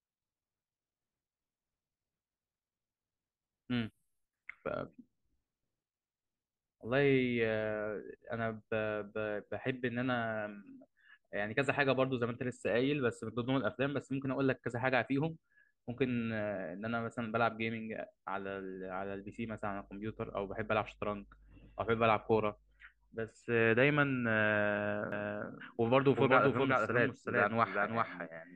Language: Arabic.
امم والله آه، أنا ب... ب... بحب إن أنا يعني كذا حاجة برضو زي ما أنت لسه قايل بس من ضمن الأفلام بس ممكن أقول لك كذا حاجة فيهم ممكن آه، إن أنا مثلا بلعب جيمنج على ال... على البي سي مثلا على الكمبيوتر أو بحب ألعب شطرنج أو بحب ألعب كورة بس آه، دايما آه، وبرضه بفرج على الافلام والمسلسلات بانواعها يعني